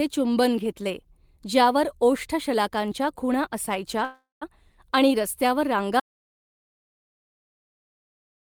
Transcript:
चुंबन घेतले, ज्यावर ओष्ठशलाकांच्या खुणा असायच्या आणि रस्त्यावर रांगा नावाचा